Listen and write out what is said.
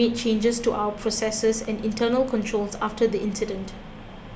made changes to our processes and internal controls after the incident